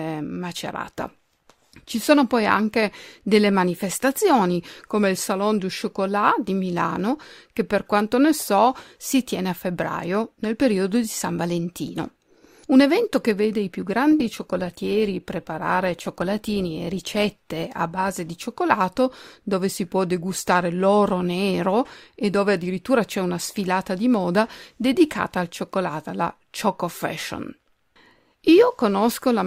eh, Macerata. Ci sono poi anche delle manifestazioni come il Salon du Chocolat di Milano, che per quanto ne so si tiene a febbraio, nel periodo di San Valentino. Un evento che vede i più grandi cioccolatieri preparare cioccolatini e ricette a base di cioccolato, dove si può degustare l'oro nero e dove addirittura c'è una sfilata di moda dedicata al cioccolato, la Choco Fashion. Io conosco la